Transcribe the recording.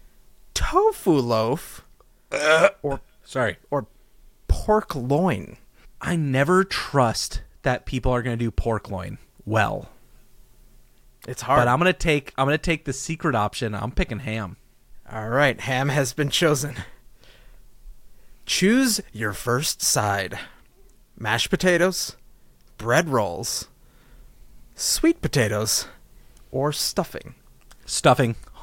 tofu loaf, uh, or sorry, or pork loin. I never trust that people are going to do pork loin well. It's hard. But I'm gonna take I'm gonna take the secret option. I'm picking ham. All right, ham has been chosen. Choose your first side: mashed potatoes, bread rolls, sweet potatoes, or stuffing. Stuffing,